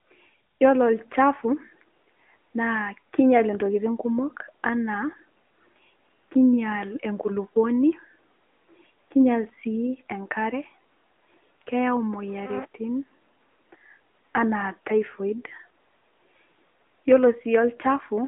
iyiolo olchafu naa king'ial intokitin kuok anaa, king'ial enkulupuoni, king'ial sii enare, keyau imoyiaritin, anaa typhoid iyiolo sii olchafu,